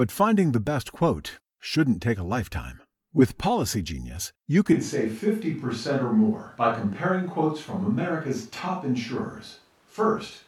But finding the best quote shouldn't take a lifetime. With Policy Genius, you could save 50% or more by comparing quotes from America's top insurers. First,